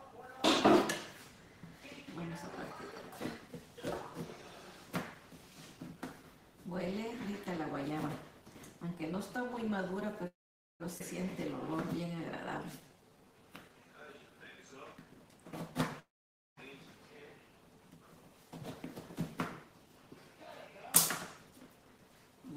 Vamos a partir. Huele rica la guayaba. Aunque no está muy madura, pero sí siente el olor bien agradable.